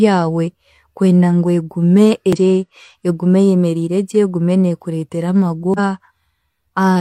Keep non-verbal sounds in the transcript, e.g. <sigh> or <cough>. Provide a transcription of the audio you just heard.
byawe kwenda ngu egume erigye, egume eyemeriiregye, egume neekureetera amagoba <hesitation>